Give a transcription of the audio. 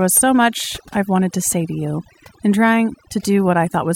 was so much I've wanted to say to you. In trying to do what I thought was